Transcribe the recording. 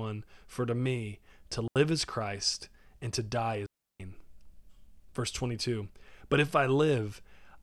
For to me, to live is Christ, and to die is gain. Verse 22 But if I live,